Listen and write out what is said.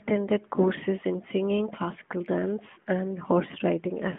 attended courses in singing, classical dance, and horse-riding as